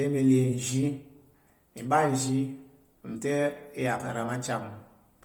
mi le nzhi mi ɓa nzhi ɗom te iya ka ram acham